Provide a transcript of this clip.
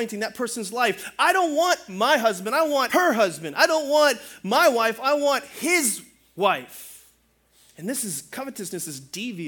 that person's life i don't want my husband i want her husband i don't want my wife i want his wife and this is covetousness is devious